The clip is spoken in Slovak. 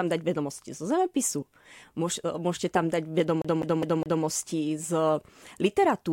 dať vedomosti zo zemepisu, môž, e, môžete tam dať vedomosti z literatúry.